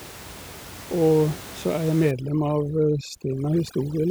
Og så er jeg medlem av Strinda historielag.